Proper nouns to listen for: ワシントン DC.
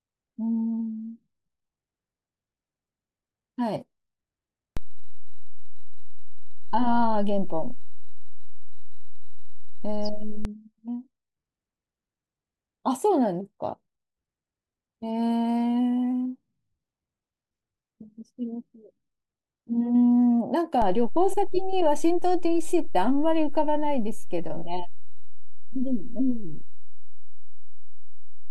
うーん。はい。ああ、原本。えー、ねあ、そうなんですか。えー、面白い。うーん、なんか旅行先にワシントン DC ってあんまり浮かばないですけどね。うん、うん